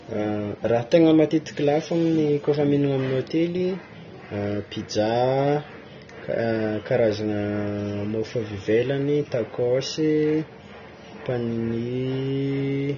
Raha tegna matetiky lafo kôfa mihignagna amin'ny hôtely pizza, karazagna môfo avy ivelany, tacosy, panini,